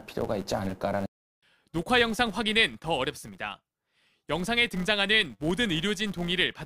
필요가 있지 않을까라는 녹화 영상 확인은 더 어렵습니다. 영상에 등장하는 모든 의료진 동의를